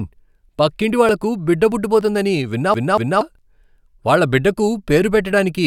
పక్కింటి వాళ్లకు బిడ్డ పుట్టబోతోందని విన్నావా? వాళ్ల బిడ్డకు పేరు పెట్టటానికి